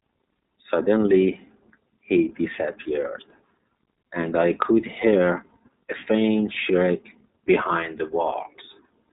Suddenly, he disappeared, and I could hear a faint shriek behind the walls.